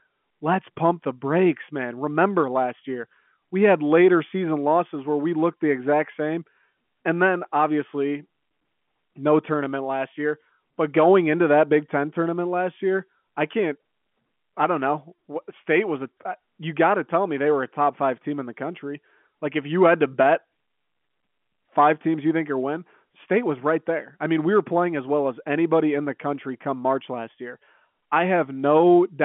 let's pump the brakes, man. Remember last year, we had later season losses where we looked the exact same. And then obviously, no tournament last year. But going into that Big Ten tournament last year, I can't, I don't know. State was a, uh, you got to tell me they were a top five team in the country. Like if you had to bet five teams you think are win, State was right there. I mean, we were playing as well as anybody in the country come March last year. I have no